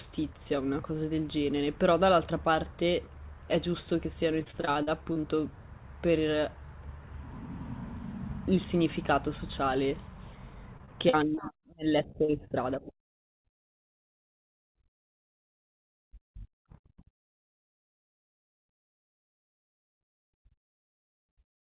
giustizia, una cosa del genere, però dall'altra parte è giusto che siano in strada appunto per il significato sociale che hanno nell'essere in strada.